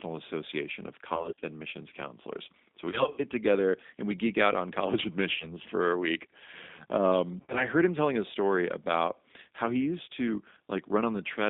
Association of College Admissions Counselors. So we all get together and we geek out on college admissions for a week. Um, but I heard him telling a story about how he used to like run on the